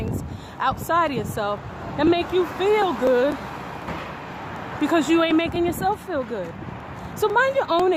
things outside of yourself that make you feel good because you ain't making yourself feel good. So mind your own